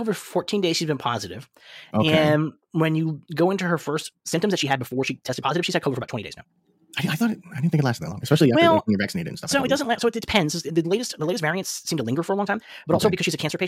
for 14 days, she's been positive. Okay. And when you go into her first symptoms that she had before she tested positive, she's had COVID for about 20 days now. I, I thought it, I didn't think it lasted that long, especially after well, like, when you're vaccinated and stuff. So it, doesn't last. So it, it, depends. The latest the latest variants seem to linger for a long time, but okay. also because she's a cancer patient,